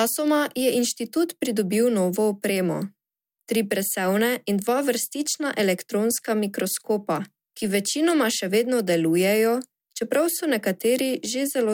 Sčasoma je inštitut pridobil novo opremo, tri presevne in dva vrstična elektronska mikroskopa, ki večinoma še vedno delujejo, čeprav so nekateri že zelo